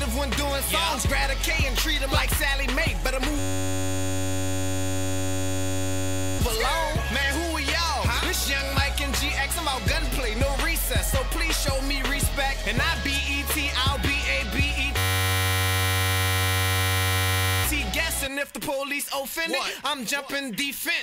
when doing songs Grad a K and treat them like Sallie Mae Better move along Man, if the police offend it, I'm jumping what? defense.